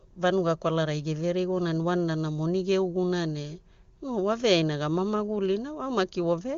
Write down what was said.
vanuga kwalarai geverigona ne wanana ne moni geuguna ne no waveaina gama magulina wa au maki waveania.